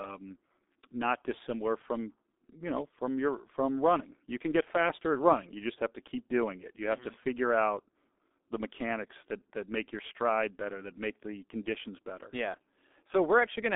um, not dissimilar from you know from your from running you can get faster at running you just have to keep doing it you have mm-hmm. to figure out the mechanics that that make your stride better that make the conditions better yeah so we're actually going to